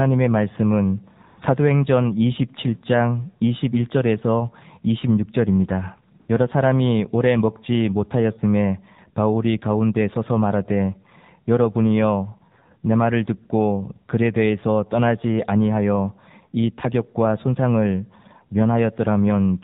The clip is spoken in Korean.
하나님의 말씀은 사도행전 27장 21절에서 26절입니다. 여러 사람이 오래 먹지 못하였음에 바울이 가운데 서서 말하되 여러분이여 내 말을 듣고 글에 대해서 떠나지 아니하여 이 타격과 손상을 면하였더라면